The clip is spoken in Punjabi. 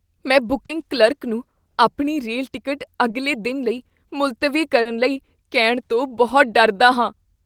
ਮੈਂ ਬੁਕਿੰਗ ਕਲਰਕ ਨੂੰ ਆਪਣੀ ਰੇਲ ਟਿਕਟ ਅਗਲੇ ਦਿਨ ਲਈ ਮੁਲਤਵੀ ਕਰਨ ਲਈ ਕਹਿਣ ਤੋਂ ਬਹੁਤ ਡਰਦਾ ਹਾਂ।